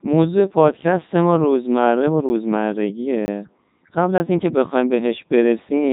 موضوع پادکست ما روزمره و روزمرگیه قبل از اینکه بخوایم بهش برسیم